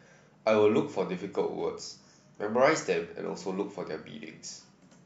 I will look for difficult words memorise them and also look for their meanings